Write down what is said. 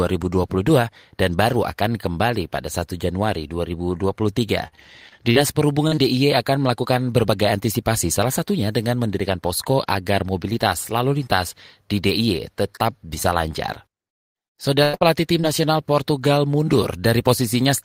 2022 dan baru akan kembali pada 1 Januari 2023. Dinas Perhubungan DIY akan melakukan berbagai antisipasi, salah satunya dengan mendirikan posko agar mobilitas lalu lintas di DIY tetap bisa lancar. Saudara pelatih tim nasional Portugal mundur dari posisinya